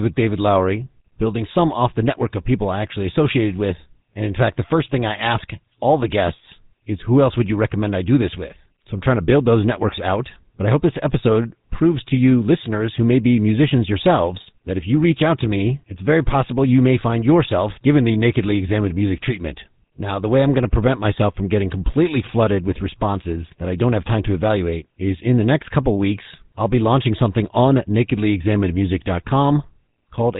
with David Lowery, building some off the network of people I actually associated with. And in fact, the first thing I ask all the guests is who else would you recommend I do this with? So I'm trying to build those networks out. But I hope this episode proves to you listeners who may be musicians yourselves that if you reach out to me, it's very possible you may find yourself given the nakedly examined music treatment. Now, the way I'm going to prevent myself from getting completely flooded with responses that I don't have time to evaluate is in the next couple weeks, I'll be launching something on nakedlyexaminedmusic.com called